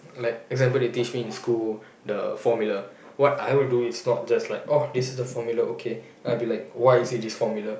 like example they teach me in school the formula what I would do is not just like oh this is the formula okay I will be like why is it this formula